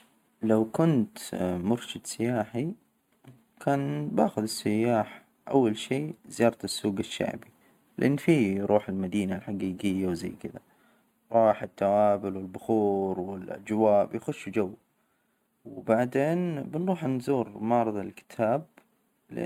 لو كنت مرشد سياحي، كان بأخذ السياح أول شي زيارة السوج الشعبي، لأن في روح المدينة الحجيجية، وزي كدا، روح التوابل والبخور والأجواء بيخشوا جو، وبعدين بنروح نزور معرض الكتاب.